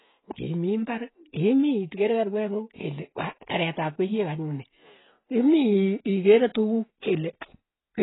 kemii imbar, emii itikere kerwe ng'ung, kele waa kereet pa keiyek anyun ni. imii ii- ii keefe tukuk kele aa,